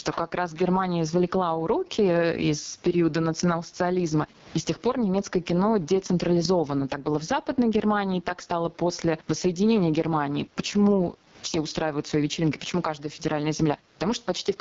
что как раз Германия извлекла уроки из периода национал-социализма, и с тех пор немецкое кино децентрализовано. Так было в Западной Германии, так стало после воссоединения Германии. Почему все устраивают свои вечеринки, почему каждая федеральная земля? Потому что почти в